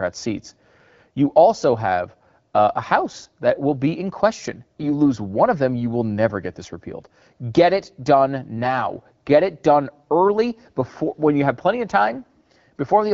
seats. You also have uh, a house that will be in question. You lose one of them, you will never get this repealed. Get it done now. Get it done early before when you have plenty of time before the